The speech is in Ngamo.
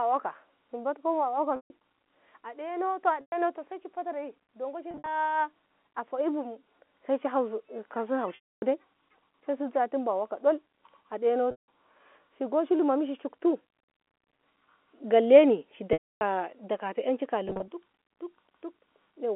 waha waka shi zatko ga hawa waka a ɗino to a ɗeino to sai shi fatre mi don go shi da ho'e bu sai shi kasi ham dai sai shi zati hawa waka a ɗeinoto shi goshi luma e shi shukti gelle ni shi dakate enshi ka luma duk duk